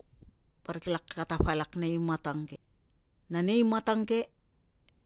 Parik, kata palak nei matang ke, na nei matang ke,